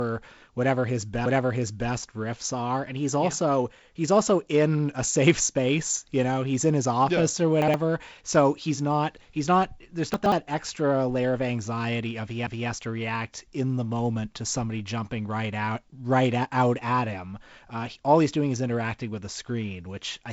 whatever his best riffs are. And he's also yeah. he's also in a safe space, you know, he's in his office yeah. or whatever. So he's not he's not there's not that extra layer of anxiety of he has to react in the moment to somebody jumping right out right out at him. Uh, all he's doing is interacting with a screen, which I